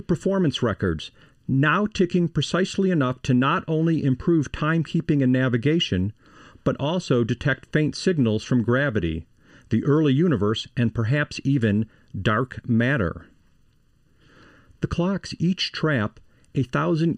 performance records now ticking precisely enough to not only improve timekeeping and navigation, but also detect faint signals from gravity, the early universe, and perhaps even dark matter. The clocks each trap a thousand